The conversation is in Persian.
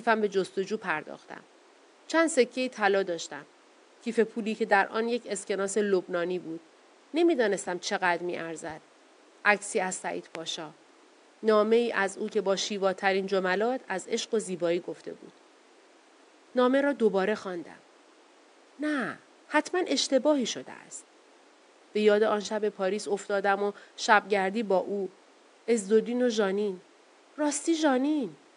کیفم به جستجو پرداختم. چند سکه طلا داشتم. کیف پولی که در آن یک اسکناس لبنانی بود. نمیدانستم چقدر می ارزد. عکسی از سعید پاشا. نامه ای از او که با شیواترین جملات از عشق و زیبایی گفته بود. نامه را دوباره خواندم. نه، حتما اشتباهی شده است. به یاد آن شب پاریس افتادم و شبگردی با او، ازدودین و ژانین. راستی ژانین.